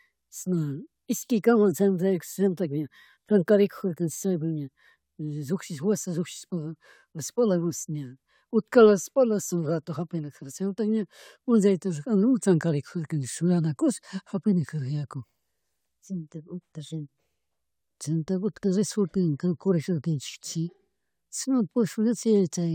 chashan ishki kama chaymuntaka yaykush chaymuntaka trankarijukarkanchik chaypi ña llushik fuerza llukshishpa ña utkala rato japina chaymuntaka ña punllayta riji animalta trankarijukarkanchik suyanakush japinakarka yaku chaymuntaka utka rin chaymuntaka utka rish kutin chashna purish chay,